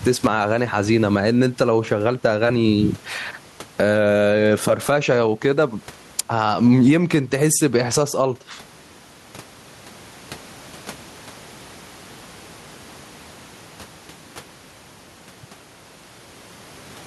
بتسمع اغاني حزينه مع ان انت لو شغلت اغاني آه، فرفشه وكده ب- آه، يمكن تحس باحساس الطف